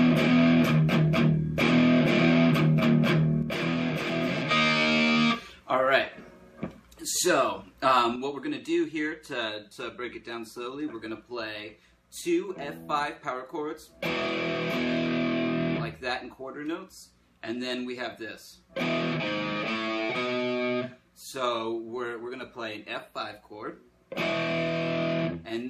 So, um, what we're going to do here to, to break it down slowly, we're going to play two F5 power chords, like that in quarter notes, and then we have this. So, we're, we're going to play an F5 chord, and